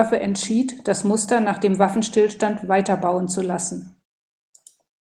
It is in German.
entschied, das Muster nach dem Waffenstillstand weiterbauen zu lassen.